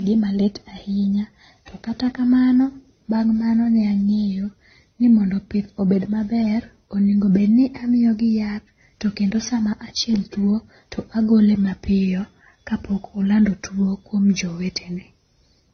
gima ne gima litna ahinya , to kata kamano bang' mano ne ange'yo ni mondo obed maber onego bed ni amiyogi yath to kendo sama achiel tu to agole mapiyo ka pok olando tuo kuom jowetene.